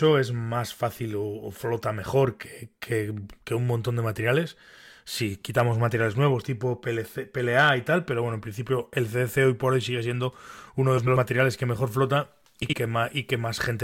es más fácil o, flota mejor que, un montón de materiales, si quitamos materiales nuevos tipo PLA y tal, pero bueno, en principio el CDC hoy por hoy sigue siendo uno de los materiales que mejor flota y que más, y que más gente